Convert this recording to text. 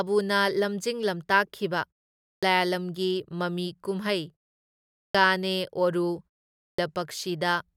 ꯕꯥꯕꯨꯅ ꯂꯝꯖꯤꯡ ꯂꯝꯇꯥꯛꯈꯤꯕ ꯃꯂꯌꯥꯂꯝꯒꯤ ꯃꯃꯤ ꯀꯨꯝꯍꯩ ꯏꯪꯒꯥꯅꯦ ꯑꯣꯔꯨ ꯅꯤꯂꯄꯛꯁꯤ ꯗ